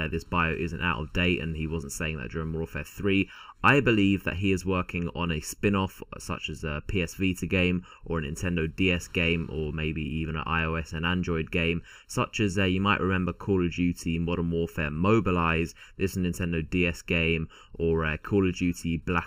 this bio isn't out of date and he wasn't saying that during Modern Warfare 3, I believe that he is working on a spin off, such as a PS Vita game or a Nintendo DS game, or maybe even an iOS and Android game, such as uh, you might remember Call of Duty Modern Warfare Mobilize, this Nintendo DS game, or uh, Call of Duty Black